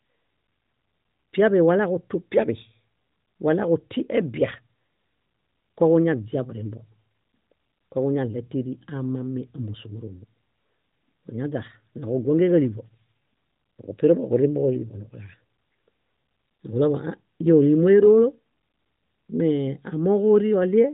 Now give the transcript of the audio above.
Piaḃi walaġutu ṗiaḃi walaġuti ebia kuġuñaźia burimbo, koġuñale tíri amami ámasunguruomu. Kuñaźa niġugonge ġáliḃo, niġupiruḃuġo niġurimbuġo íliḃo niġulaa, niġuɭoḃuġo ã íi óliimo éroolo mee amooġo óori oɭie